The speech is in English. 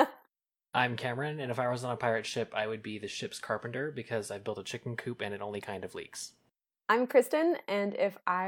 I'm Cameron, and if I was on a pirate ship, I would be the ship's carpenter because I built a chicken coop and it only kind of leaks. I'm Kristen, and if I